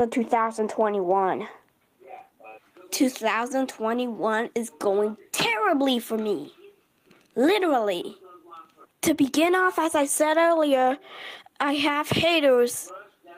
of 2021. 2021 is going terribly for me. Literally. To begin off, as I said earlier, I have haters